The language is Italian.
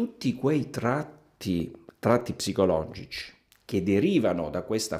tutti quei tratti, tratti psicologici che derivano da questa